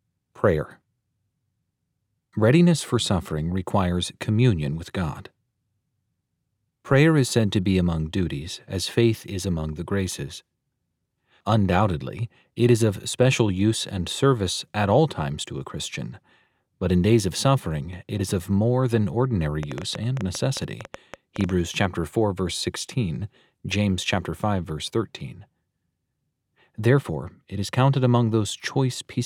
Prayer Readiness for suffering requires communion with God. Prayer is said to be among duties, as faith is among the graces. Undoubtedly, it is of special use and service at all times to a Christian, but in days of suffering it is of more than ordinary use and necessity. Hebrews chapter 4 verse 16, James chapter 5 verse 13. Therefore, it is counted among those choice pieces